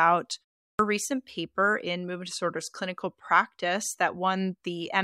about her recent paper in Movement Disorders Clinical Practice that won the